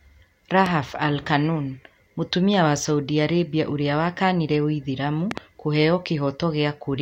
Rahaf al-Qunun: Mũtumia wa Saudi Arabia ũrĩa wakanire ũithĩramu kũheeo kĩhooto gĩa kũũrĩra